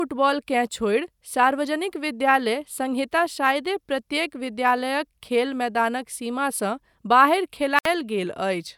फुटबॉलकेँ छोड़ि सार्वजनिक विद्यालय संहिता शायदे प्रत्येक विद्यालयक खेल मैदानक सीमासँ बाहरि खेलायल गेल अछि।